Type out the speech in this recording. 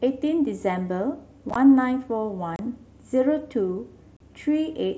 eighteen December one nine four one zero two three eight